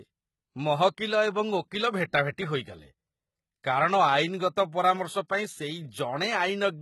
ମହକିଲ ଏବଂ ଓକିଲ ଭେଟାଭେଟି ହୋଇଗଲେ, କାରଣ ଆଇନଗତ ପରାମର୍ଶ ପାଇଁ ସେଇ ଜଣେ ଆଇନଜ୍ଞଙ୍କ